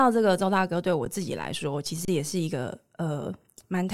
到这个周大哥，对我自己来说，其实也是一个呃蛮特